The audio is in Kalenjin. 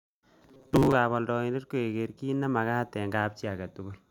Tugukab oldoindet keger kit nemagat en kapchii agetugul.